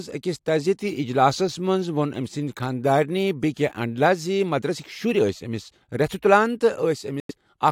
أکِس تعٲزِیَتی اِجلاسس منٛز ووٚن أمۍ سٕنٛزِ خانٛدارِنہِ، بی کے انٛڈلہِ زِ مدرَسٕکۍ شُرۍ ٲسۍ أمِس ریٚژھِ تُلان تہٕ ٲسِس